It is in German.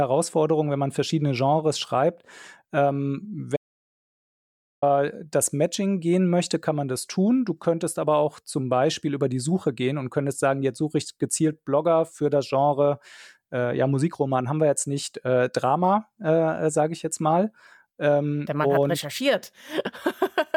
Herausforderung, wenn man verschiedene Genres schreibt. Ähm, wenn über das Matching gehen möchte, kann man das tun. Du könntest aber auch zum Beispiel über die Suche gehen und könntest sagen, jetzt suche ich gezielt Blogger für das Genre, äh, ja, Musikroman haben wir jetzt nicht, äh, Drama, äh, sage ich jetzt mal. Ähm, der Mann hat recherchiert.